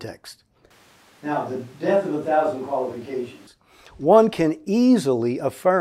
context. Now, the death of a thousand qualifications. One can easily affirm